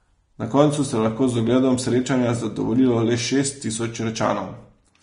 Na koncu se je lahko z ogledom srečanja zadovoljilo le šest tisoč Rečanov.